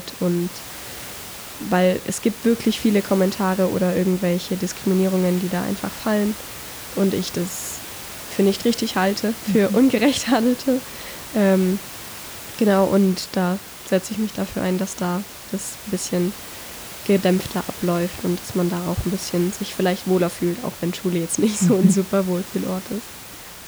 wird und weil es gibt wirklich viele Kommentare oder irgendwelche Diskriminierungen, die da einfach fallen und ich das für nicht richtig halte, für mhm. ungerecht handelte. Ähm, genau, und da setze ich mich dafür ein, dass da das ein bisschen gedämpfter abläuft und dass man da auch ein bisschen sich vielleicht wohler fühlt, auch wenn Schule jetzt nicht so ein super Wohlfühlort ist.